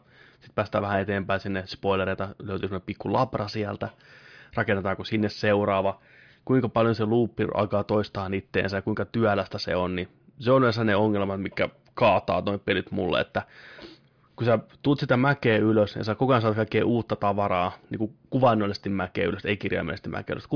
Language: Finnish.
sitten päästään vähän eteenpäin sinne spoilereita, löytyy semmoinen pikku labra sieltä, rakennetaanko sinne seuraava, kuinka paljon se loopi alkaa toistaa itteensä ja kuinka työlästä se on, niin se on yleensä ne ongelmat, mikä kaataa noin pelit mulle, että kun sä tuut sitä mäkeä ylös ja niin sä koko ajan saat kaikkea uutta tavaraa, niin kuin kuvainnollisesti mäkeä ylös, ei kirjaimellisesti mäkeä ylös,